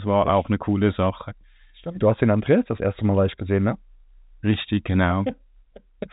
war auch eine coole Sache. Stimmt. Du hast den Andreas das erste Mal live gesehen, ne? Richtig, genau.